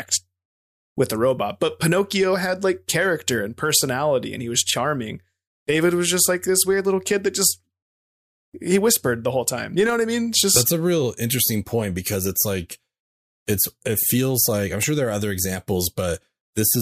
with a robot. But Pinocchio had like character and personality and he was charming. David was just like this weird little kid that just he whispered the whole time. You know what I mean? It's just That's a real interesting point because it's like it's it feels like I'm sure there are other examples, but this is